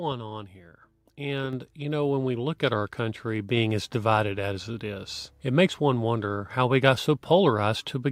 going on here? And you know, when we look at our country being as divided as it is, it makes one wonder how we got so polarized to